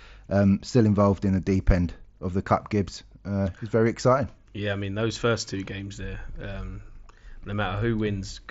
um, still involved in the deep end of the Cup. Gibs uh, is very exciting. Yeah, I mean those first two games there, um, no matter who wins,